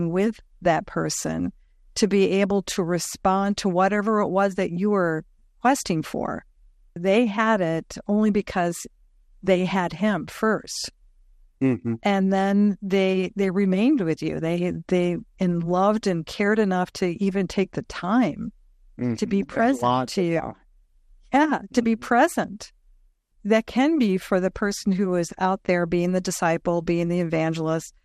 with that person, to be able to respond to whatever it was that you were questing for. They had it only because they had him 1st mm-hmm. And then they they remained with you. They they and loved and cared enough to even take the time mm-hmm. to be present to you. Yeah, to be present. That can be for the person who is out there being the disciple, being the evangelist.